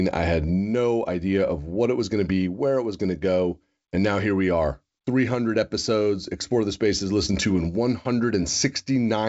I had no idea of what it was going to be, where it was going to go, and now here we are, 300 episodes. Explore the spaces listened to in 169